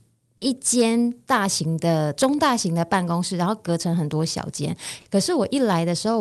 一间大型的、中大型的办公室，然后隔成很多小间。可是我一来的时候，